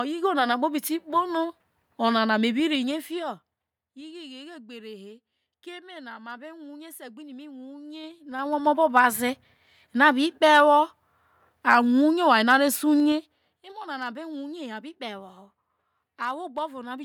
igho nana kpobi ti kpo no onana me bi ri ye fiho igho ighe ghe gbere he keme na ma bi rue uye ese gbe ini be rue uye awo omoboda ze no a bi kpo ewo, arue uye oware no are se uye eno nana be rue uye he abi kpo ewo ho awo egbe ovo na bi